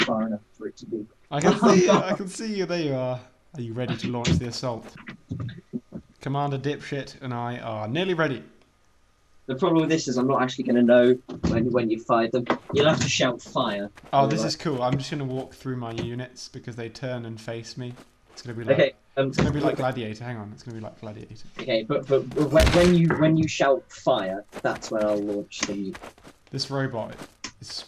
far enough for it to be? I can see you. I can see you. There you are. Are you ready to launch the assault? Commander Dipshit and I are nearly ready. The problem with this is I'm not actually going to know when when you fired them. You'll have to shout fire. Oh, this like... is cool. I'm just going to walk through my units because they turn and face me. It's going to be like. Okay. Um, it's going to be like Gladiator. Hang on, it's going to be like Gladiator. Okay, but but when you when you shout fire, that's when I'll launch the. This robot is